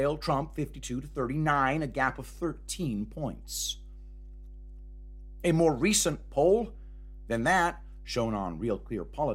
Trump 52 to 39, a gap of 13 points. A more recent poll than that Shown on Real Clear Politics